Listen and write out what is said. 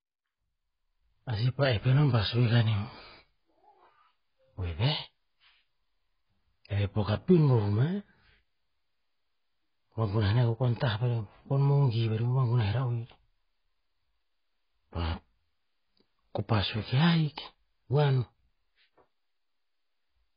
A sih pa'eh penom pa sue kaneo, "vehveh, eh pok a piun bo voma, va gunah nah kukon tah varu, kukon mongi varium, hoa gunah ra oer." Kopah sue ke ya, "ahik, huan o."